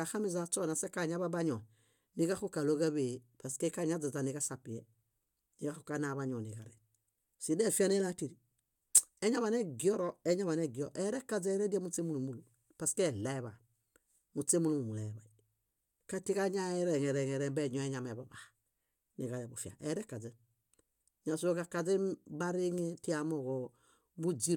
axamiza ośona sa kañaḃa bañion, niġaxukaɭo káḃehe paske kañaźaźa niġasapie, niġaxukana bañon niġareŋ. Sidefia nela tíri. Sśi eñaḃanegioro eñaḃanegio, eerekaźe, eeredia muśe múlu múlu paske eɭeeḃa, muśe múlu múlu muleeḃay. Kaa tiġañareŋereŋereŋ bee ñoo eñameḃaḃa niġaleḃufia eerekaźen. Ñásoo kakaźen bariŋe ti amooġo búźiro,